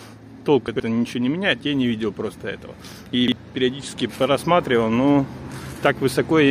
толку это ничего не меняет. Я не видел просто этого. И периодически просматривал, но так высоко я